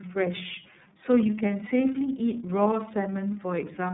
fresh so you can safely eat raw salmon for example